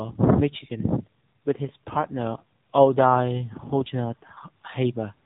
Michigan with his partner Odile Hugonot-Haber.